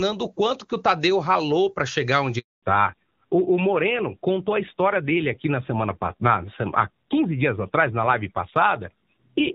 o quanto que o Tadeu ralou para chegar onde está. O, o, Moreno contou a história dele aqui na semana passada, há 15 dias atrás, na live passada, e